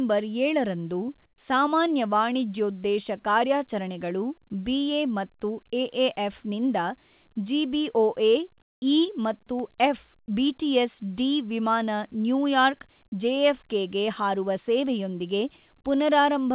November ೭ರಂದು ಸಾಮಾನ್ಯ ವಾಣಿಜ್ಯೋದ್ದೇಶ ಕಾರ್ಯಾಚರಣೆಗಳು ಬಿಎ ಮತ್ತು ಎಎಫ್ ನಿಂದ ಜಿ ಬಿಓಎಈ ಮತ್ತು ಎಫ್ ಬಿಟಿಎಸ್ ಡಿ ವಿಮಾನ ನ್ಯೂಯಾರ್ಕ್ ಜೆಎಫ್ ಕೆಗೆ ಹಾರುವ ಸೇವೆಯೊಂದಿಗೆ ಪುನರಾರಂಭಗೊಂಡವು.